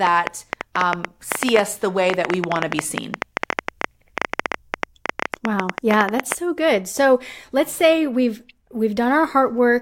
that um, see us the way that we want to be seen. Wow. Yeah, that's so good. So let's say we've we've done our heart work.